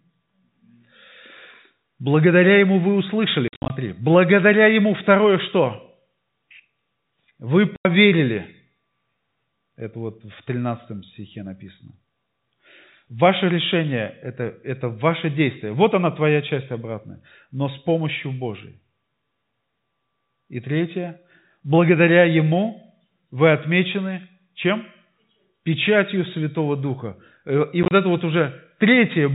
Благодаря Ему вы услышали, смотри. Благодаря Ему второе что? Вы поверили. Это вот в 13 стихе написано. Ваше решение это, – это ваше действие. Вот она твоя часть обратная, но с помощью Божией. И третье – благодаря Ему вы отмечены чем? Печатью Святого Духа. Э, и вот это вот уже третье